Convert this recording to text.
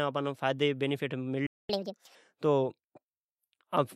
فائیدی مللی ھی تو